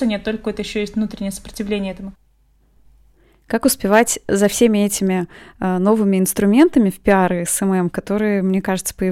нет, то ли какое-то еще есть внутреннее сопротивление этому. Как успевать за всеми этими э, новыми инструментами в пиар и СММ, эм эм, которые, мне кажется,